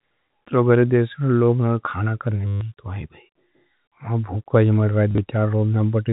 त्रोगरे देश में लोगने का खाना करने मिलते हैं भाई। मैं भूखवाईज मर रहा हैं, बिचार रोडनां बटिन